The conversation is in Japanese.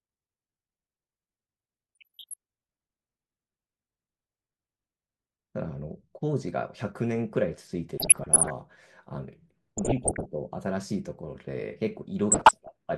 だからあの、工事が100年くねんくらい続いてるから、あの、古いとこと新しいところで結構色が違った